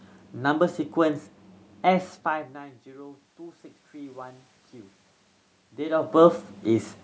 number sequence S five nine zero two six three one Q date of birth is